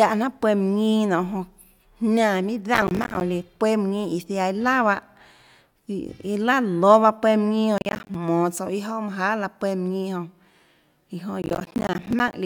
tiáhã jnanà pueâ mønã ñinâ nionê jonã jniánã minhà daúnã jmaùnhàjoã líã pueâ mønã ñinâ iã ziaã iâ laà pahâ iã laà lóâ pueâ mønã ñinâ guiaâ jmonå tsouã iâ jouà manâ jahà laã pueâ mønã ñinâ jonã iã jonã guiohå jniánã jmaùnhà